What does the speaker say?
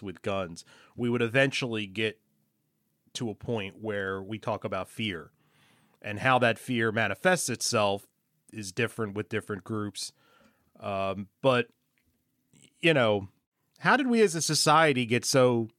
with guns, we would eventually get to a point where we talk about fear and how that fear manifests itself is different with different groups. Um, but, you know, how did we as a society get so